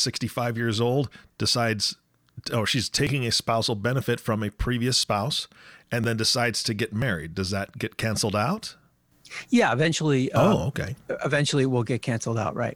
65 years old decides oh she's taking a spousal benefit from a previous spouse and then decides to get married. Does that get canceled out? Yeah, eventually uh, Oh, uh, okay. Eventually it will get canceled out, right?